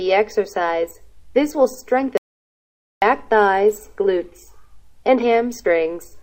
the exercise. This will strengthen back thighs, glutes, and hamstrings.